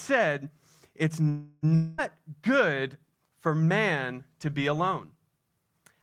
said, it's not good for man to be alone.